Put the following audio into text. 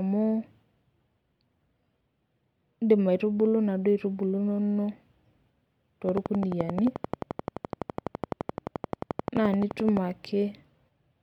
amuu indim aitubulu naduo aitubulu inono tolkuniyani naa nitum ake